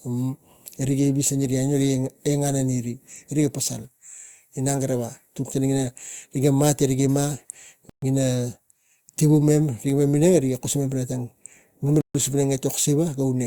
ri ga visvis aino ina inang garava kari tang ina vap e rik ima ina tivumam mem minang e riga kusimem pana tang malmalasup ina etok siva ga auneng.